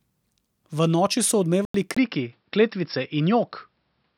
V noči so odmevali kriki, kletvice in jok.